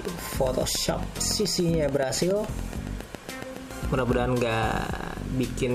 Photoshop sisinya berhasil mudah-mudahan nggak bikin